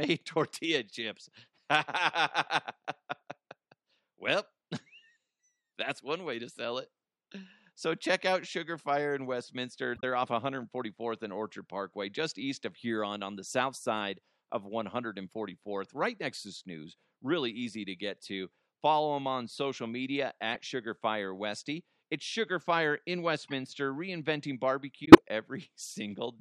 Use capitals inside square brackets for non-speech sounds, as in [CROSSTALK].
made [LAUGHS] tortilla chips. [LAUGHS] well, [LAUGHS] that's one way to sell it. So check out Sugar Fire in Westminster. They're off 144th and Orchard Parkway, just east of Huron on the south side of 144th, right next to Snooze. Really easy to get to. Follow them on social media at Sugar Fire Westy. It's Sugar Fire in Westminster, reinventing barbecue every [LAUGHS] single